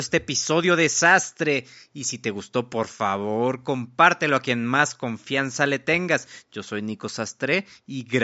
este episodio desastre y si te gustó por favor compártelo a quien más confianza le tengas. Yo soy Nico Sastre y